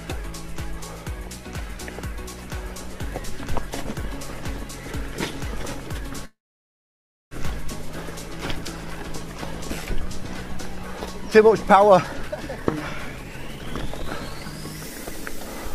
too much power